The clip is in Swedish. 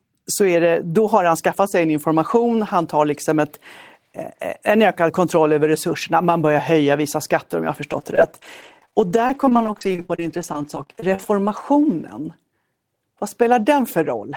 så är det, då har han skaffat sig en information, han tar liksom ett, eh, en ökad kontroll över resurserna, man börjar höja vissa skatter om jag har förstått rätt. Och där kommer man också in på en intressant sak, reformationen. Vad spelar den för roll